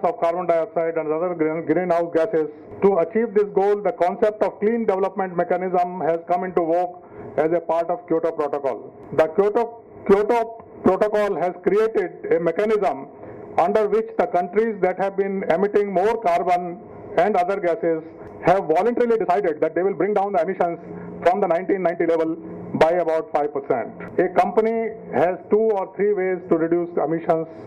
of carbon dioxide and other greenhouse gases. To achieve this goal, the concept of clean development mechanism has come into vogue as a part of Kyoto Protocol. The Kyoto, Kyoto Protocol has created a mechanism under which the countries that have been emitting more carbon and other gases have voluntarily decided that they will bring down the emissions from the 1990 level by about 5%. A company has two or three ways to reduce emissions.